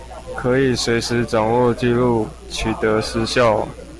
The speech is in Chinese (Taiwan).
可以隨時掌握紀錄取得時效